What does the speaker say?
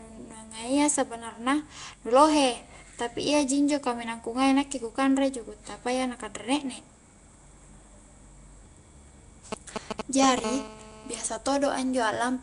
nu anggaia sebenarna nu lohe tapi iya ji injo kaminang kungaia nakke ku kanre juku' tapa iya na kanre ne'ne jari biasa todo' a injo lampa